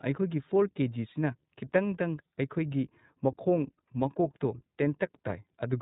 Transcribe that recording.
ꯑꯩꯈꯣꯏꯒꯤ ꯐꯣꯔ ꯀꯦꯖꯤꯁꯤꯅ ꯈꯤꯇꯪꯗꯪ ꯑꯩꯈꯣꯏꯒꯤ ꯃꯈꯣꯡ ꯃꯀꯣꯛꯇꯣ ꯇꯦꯟꯇꯛ ꯇꯥꯏ ꯑꯗꯨꯒ